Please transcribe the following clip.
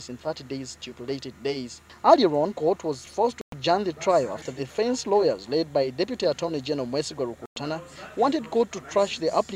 in 30 days stipulated days. Earlier on, court was forced to adjourn the trial after defense lawyers led by Deputy Attorney General Mwesigwa Rukutana wanted court to trash the